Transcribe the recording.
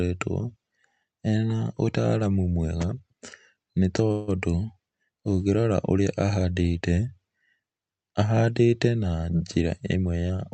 ũgĩkoretwo ena ũtaaramũ mwega nĩ tondũ ũngĩrora ũrĩa ahandĩte, ahandĩte na njĩra ĩmwe ya